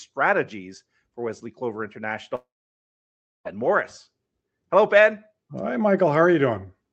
Strategies for Wesley Clover International. Ben Morris. Hello, Ben. Hi, Michael. How are you doing?